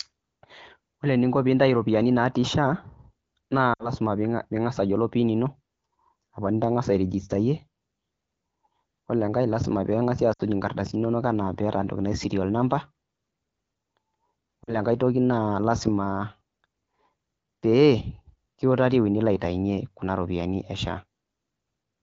Ore pee intayu ropiyiani natii shaai naa lasima pee ingas ayiolo pin ino, apa nitangasa airegistayie. Ore enkae lasima pee engasi asuj nkardasini inonok anaa pii eyata serial number enake weji naa pee kiutari eweji nilo aitainyie Kuna ropiyiani e shaa.